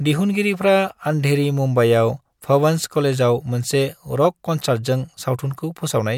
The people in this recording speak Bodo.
दिहुनगिरिफ्रा अंधेरी, मुंबईआव भवंस कलेजआव मोनसे र'क क'न्सार्टजों सावथुनखौ फोसावनाय